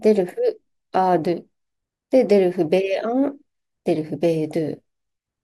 デルフ、アードゥ。で、デルフ、ベーアン、デルフ、ベードゥ